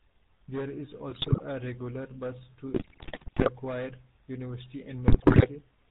There is also a regular bus to Macquarie University and Macquarie